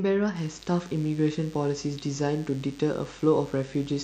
Canberra has tough immigration policies designed to deter A flow of refugees